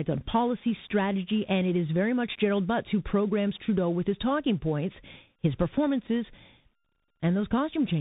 on policy, strategy, and it is very much Gerald Butts who programs Trudeau with his talking points, his performances, and those costume